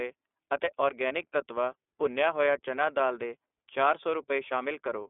ਅਤੇ ਆਰਗੈਨਿਕ ਤੱਤਵਾ ਭੁੰਨਿਆ ਹੋਇਆ ਚਨਾ ਦਾਲ ਦੇ ਚਾਰ ਸੌ ਰੁਪਏ, ਸ਼ਾਮਿਲ ਕਰੋ।